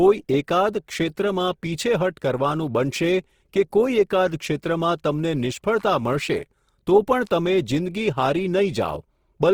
કોઈ એકાદ, ક્ષેત્રમાં પીછેહઠ કરવાનું બનશે કે કોઈ એકાદ ક્ષેત્રમાં તમને નિષ્ફળતા મળશે, તો પણ તમે જિંદગી હારી નહીં જાઓ,